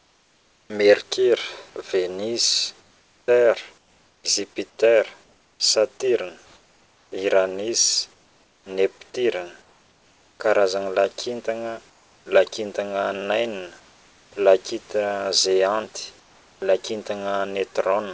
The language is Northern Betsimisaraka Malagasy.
Mercure, venis, terre, jupitere, saturne, uranus, nepturne, karazagna lakitagna: lakitagna naine, geante, netrone